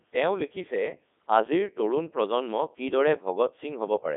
তেওঁ লিখিছে আজিৰ তৰুণ প্ৰজন্ম কিদৰে ভগৎ সিং হ ব পাৰে?